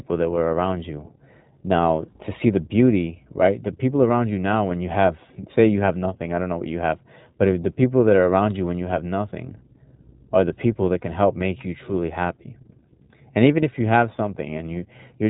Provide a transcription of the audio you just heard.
people that were around you. Now, to see the beauty, right? The people around you now, when you have, say you have nothing, I don't know what you have, but the people that are around you when you have nothing are the people that can help make you truly happy. And even if you have something and you, you're